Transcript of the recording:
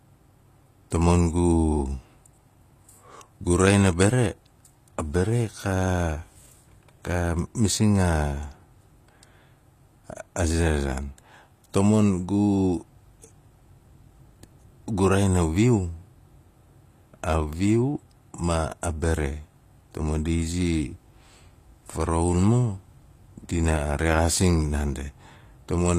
tamon gu raain a bare, a bare ka- ka masing a ze ra zaan, tamon gu- gu raain a wiu, a viu ma a bare tamon ndi izi varaxumu ndina rexaazing naandi. Tamon